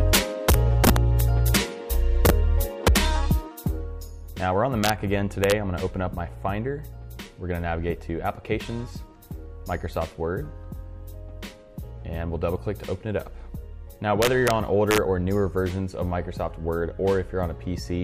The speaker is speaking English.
Now we're on the Mac again today. I'm gonna open up my Finder. We're gonna navigate to Applications, Microsoft Word, and we'll double click to open it up. Now, whether you're on older or newer versions of Microsoft Word, or if you're on a PC,